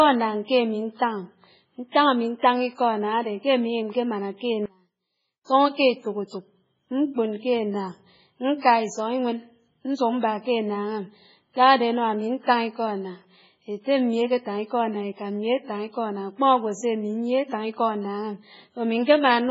ánááñ ké ámi ñtáñám, ñták ámi ñtáná ikó ánááñ ádé ké ámiém ñké máná ké ánááñ, túñó ké étókétók mkpóñ ké ánááñ, ñkáá isóñ íwén, ñsúk mbá ké ánááñm n̄ták ádé ánám ámi ñtáñ íkó ánááñ. Étémi áké táñ ikó anáán ékámi átáñ ìkó ánááñ, ákpómó ágwó sé ámi ñyié étáñ ìkó ánááñm. Ámi ñké máná